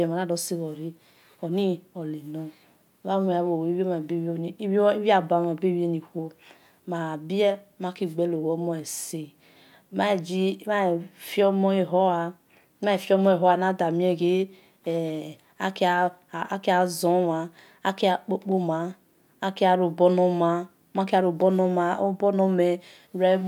mhen mena de sibho re oni olenor wa hue an ibiaba mhe bie ni khuo ma gha bie ma ki gbelo gho mo ese maki ma ifo mo-eloa nada mio ghe el aki gha zowan aki ghe kpo kpo ma aki lor ma obo nore me̠